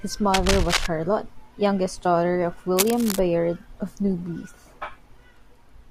His mother was Charlotte, youngest daughter of William Baird of Newbyth.